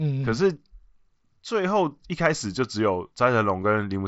嗯，可是最后一开始就只有斋藤龙跟铃木